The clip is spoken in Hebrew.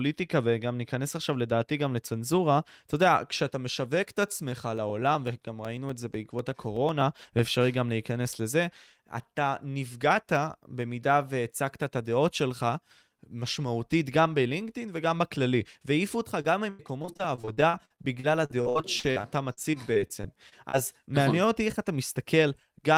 הפוליטיקה, וגם ניכנס עכשיו לדעתי גם לצנזורה. אתה יודע, כשאתה משווק את עצמך לעולם, וגם ראינו את זה בעקבות הקורונה, ואפשרי גם להיכנס לזה, אתה נפגעת במידה והצגת את הדעות שלך, משמעותית גם בלינקדאין וגם בכללי, והעיפו אותך גם ממקומות העבודה בגלל הדעות שאתה מציג בעצם. אז נכון. מעניין אותי איך אתה מסתכל